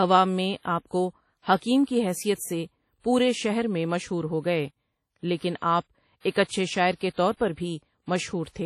عوام میں آپ کو حکیم کی حیثیت سے پورے شہر میں مشہور ہو گئے لیکن آپ ایک اچھے شاعر کے طور پر بھی مشہور تھے